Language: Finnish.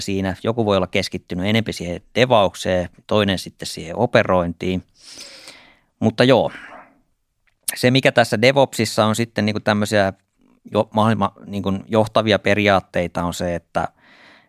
siinä. Joku voi olla keskittynyt enempi siihen devaukseen, toinen sitten siihen operointiin. Mutta joo, se mikä tässä DevOpsissa on sitten niin kuin tämmöisiä jo, maailma, niin kuin johtavia periaatteita on se, että